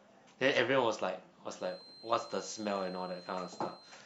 then everyone was like was like what's the smell and all that kind of stuff